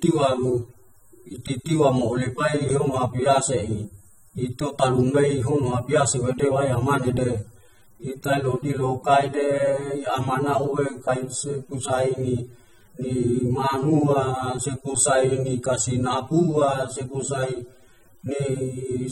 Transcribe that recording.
titiwalu ititiwa mo'o lepai lehomo hapease'e itotal lumei hono hapiase wede wayah mane de itai lodi lokaele i amana uwekaitssepu sahini ni manua sepu saini kasi napua sepu saini